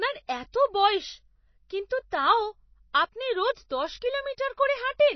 এতো বয়স, কিন্তু তাও আপনি রোজ দশ কিলোমিটার করে হাঁটেন!